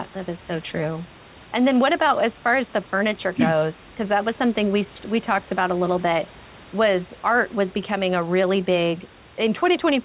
That is so true. And then what about as far as the furniture goes? Because that was something we we talked about a little bit. Was art was becoming a really big in 2024,